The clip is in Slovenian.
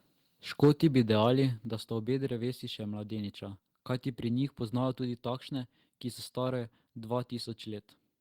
Škoti bi dejali, da sta obe drevesi še mladeniča, kajti pri njih poznajo tudi takšne, ki so stare dva tisoč let.